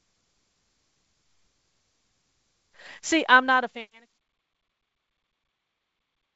See, I'm not a fan of Coheed and Cambria, but that's again something my husband